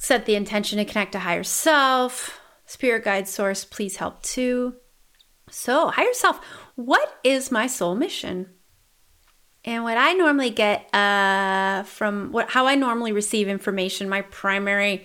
set the intention to connect to higher self Spirit guide source, please help too. So, higher self, what is my soul mission? And what I normally get uh, from what how I normally receive information, my primary,